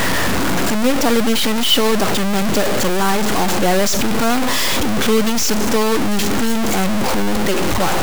a new television show documented the lives of various people including Sitoh Yih Pin and Khoo Teck Puat